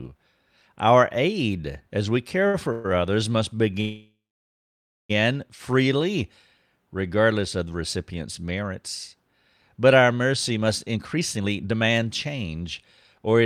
our aid as we care for others must begin freely, regardless of the recipient's merits. But our mercy must increasingly demand change, or